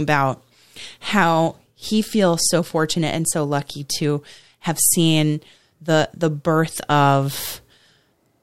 about how he feels so fortunate and so lucky to have seen the the birth of